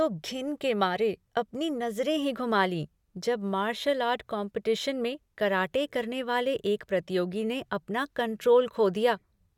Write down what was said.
तो घिन के मारे अपनी नज़रें ही घुमा लीं जब मार्शल आर्ट कॉम्पिटिशन में कराटे करने वाले एक प्रतियोगी ने अपना कंट्रोल खो दिया